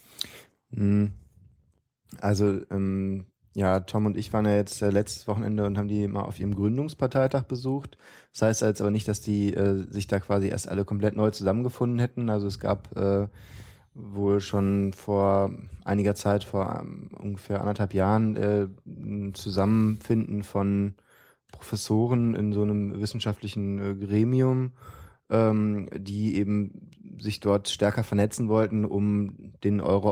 Mm. Also ähm, ja, Tom und ich waren ja jetzt äh, letztes Wochenende und haben die mal auf ihrem Gründungsparteitag besucht. Das heißt jetzt aber nicht, dass die äh, sich da quasi erst alle komplett neu zusammengefunden hätten. Also es gab äh, wohl schon vor einiger Zeit, vor ähm, ungefähr anderthalb Jahren, äh, ein Zusammenfinden von Professoren in so einem wissenschaftlichen äh, Gremium, ähm, die eben sich dort stärker vernetzen wollten, um den